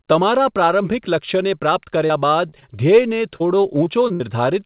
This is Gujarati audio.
તમારા પ્રારંભિક લક્ષ્યને પ્રાપ્ત કર્યા બાદ ધ્યેયને થોડો ઊંચો નિર્ધારિત